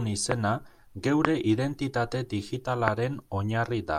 izena geure identitate digitalaren oinarri da.